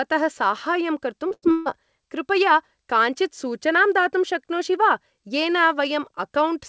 भवतः साहाय्यं कर्तुं स्मः, कृपया काञ्चित् सूचनां दातुं शक्नोषि वा येन वयं अकौण्ट्